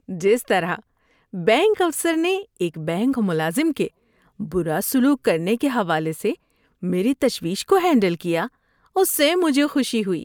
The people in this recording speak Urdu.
‏جس طرح بینک افسر نے ایک بینک ملازم کے برا سلوک کرنے کے حوالے سے میری تشویش کو ہینڈل کیا، اس سے مجھے خوشی ہوئی۔